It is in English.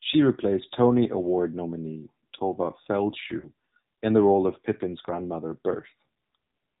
She replaced Tony award nominee Tovah Feldshuh in the role of Pippin's grandmother Berthe.